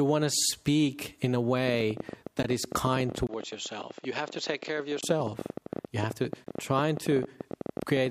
want to speak in a way that is kind towards yourself. You have to take care of yourself. You have to try to create